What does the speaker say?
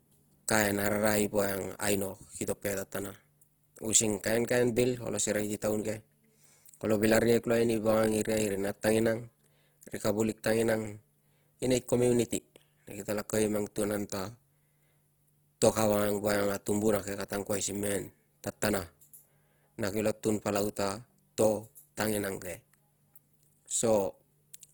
kain ararai voian aino kito pege tatana using kainkain bil kolo serei si taun ke ko vil arikek lui ni vangang iria iri nat tanginang veri kavilik tanginang inei community na kitala kovek imang tunan ta to kavangang voiang a tumbuna ke kata angkua si mengen tatana na kilo tun palau ta to tanginang ke so